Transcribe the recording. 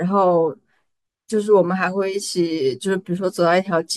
然后就是我们还会一起，就是比如说走到一条街，